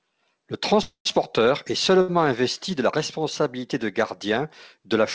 Le transporteur est seulement investi de la responsabilité de gardien de la